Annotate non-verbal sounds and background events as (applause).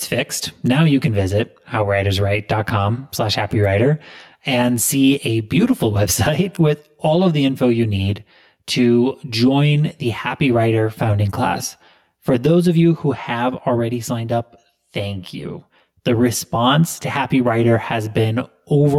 fixed. Now you can visit howwriterswrite.com slash happywriter and see a beautiful (laughs) website with all of the info you need to join the Happy Writer founding class. For those of you who have already signed up, thank you. The response to Happy Writer has been